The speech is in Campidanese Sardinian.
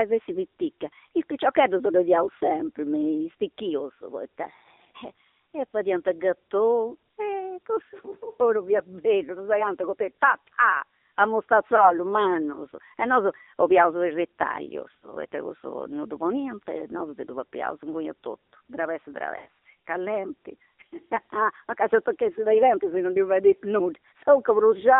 fessi pitica is piciocheddus ddoi fiaus sempri me i stichius, poita e e fadiant gatou cussu puru fiat bellu, segant a goteddu tac tac, a mustazolus mannus e nosu 'oliaus i' ritallius poita cussu non ddu poniant e nosu si ddu papaiaus inguni a totu trebessi trebessi, callenti mancai s'atachessit a i' dentis non ndi fadiat nudda, sa 'ucca bruxiat.